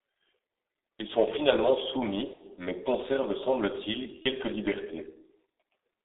Ils sont finalement soumis mais conservent semble-t-il quelques libertés.